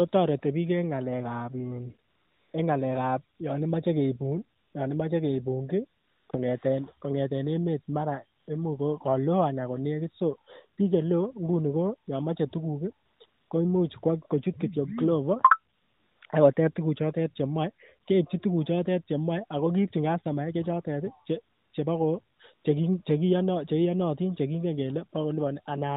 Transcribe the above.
kotareti piik en ng'alek ap yan imache keipun ki kong'eten emet mara ka loo anan kanekit. So, piik che lo kou yan mache tuguuk koimuch kowa kochut kityo Glovo akotep tuguchotet che mae, keipchin tuguchotet che mae ak keipchin kastomaek che chotet chepo che iyanantin che kingen kole pa kilipani ana